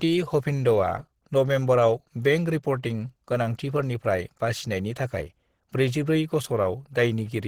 हभिन्दआ नभेम्बराव बेंक-रिपर्टिं गोनांथिफोरनिफ्राय बासिनायनि थाखाय 44 गसराव दायनिगिरि